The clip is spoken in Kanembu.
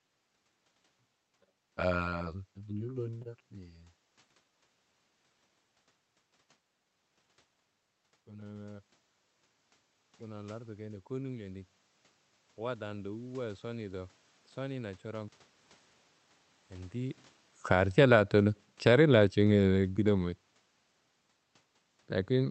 Kunaa, kuna lartu keyende konumbe yedi wuwa da ndowu wayi soni do, sonina coron andiyi kaarce la tudu ceri la cunginadi kida mayi. Lakin